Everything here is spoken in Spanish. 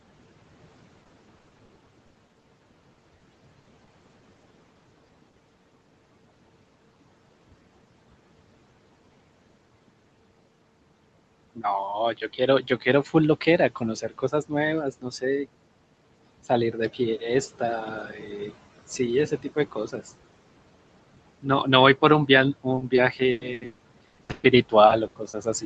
No, yo quiero, yo quiero full loquera, conocer cosas nuevas, no sé, salir de fiesta, eh, sí, ese tipo de cosas. No, no voy por un via- un viaje espiritual o cosas así.